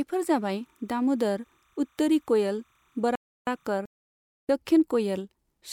बेफोर जाबाय दामोदर, उत्तरी कोयल, बराकर, दक्षिण कोयल,